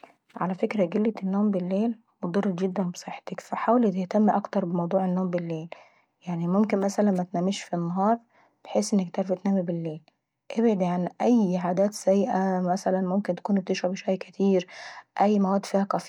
ع فكرة قلة النوم بالليل هتضر جدا بصحتك. حاولي تهتمي اكتر بموضوع النوم بالليل، يعني ممكن مثلا متناميش ف النهار بحيث انك تيعرفي اتنامي بالليل. ابعدي عن أي عادات سيئة ممكن تكوني بتشربي شاي كاتير او أي مواد فيها